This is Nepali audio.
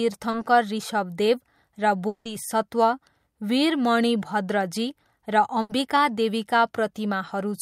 तीर्थङ्कर वृषभदेव, र बोधिसत्व, वीर मणिभद्रजी र अम्बिकादेवीका प्रतिमाहरू